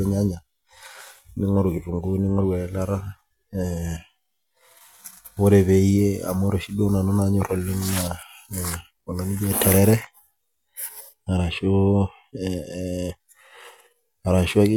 irnyanya ningoru kitunkuu ningoru eilata ,amu ore oshi nanyor nanu oleng naa kuna niajo terere arashu